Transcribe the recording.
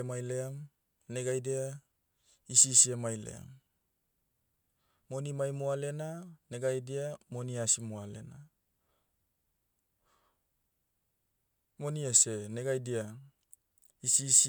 emailaiam, negaidia, hisisi emailaiam. Moni mai moalena, negaidia, moni asi moalena. Moni ese negaidia, hisisi,